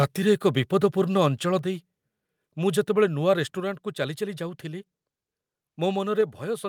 ରାତିରେ ଏକ ବିପଦପୂର୍ଣ୍ଣ ଅଞ୍ଚଳ ଦେଇ ମୁଁ ଯେତେବେଳେ ନୂଆ ରେଷ୍ଟୁରାଣ୍ଟକୁ ଚାଲି ଚାଲି ଯାଉଥିଲି ମୋ ମନରେ ଭୟ